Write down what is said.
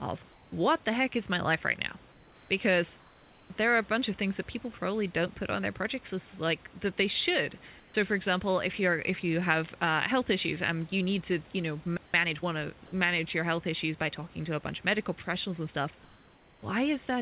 of what the heck is my life right now. Because there are a bunch of things that people probably don't put on their projects list, like that they should. So, for example, if you're if you have uh, health issues, um, you need to you know manage one of manage your health issues by talking to a bunch of medical professionals and stuff. Why is that